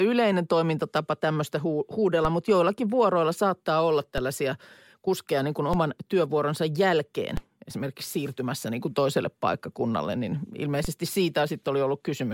yleinen toimintatapa tämmöistä hu- huudella, mutta joillakin vuoroilla saattaa olla tällaisia kuskeja niin kuin oman työvuoronsa jälkeen esimerkiksi siirtymässä niin kuin toiselle paikkakunnalle, niin ilmeisesti siitä sitten oli ollut kysymys,